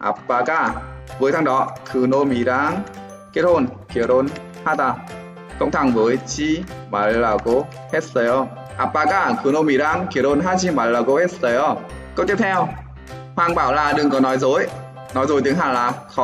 apaka. Với thằng đó, thứ nôm ý đáng kết hôn, kiểu đôn hata. Cộng thẳng với chi máy là go 했어요. 아빠가 그놈이랑 결혼하지 말라고 했어요. Câu tiếp theo, Hoàng bảo là đừng có nói dối, Nói rồi tiếng Hàn là khó